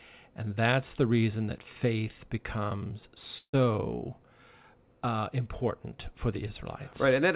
and that's the reason that faith becomes so uh, important for the Israelites. Right, and that